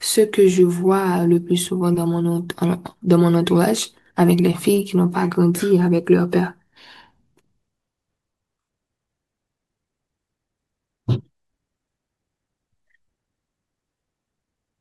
Ce que je vois le plus souvent dans mon, ent- en- dans mon entourage, avec les filles qui n'ont pas grandi avec leur père.